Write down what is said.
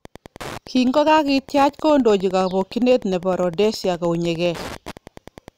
Kin kokakitiach kodochi kobokyinet nekibo Rhodesia kounyege.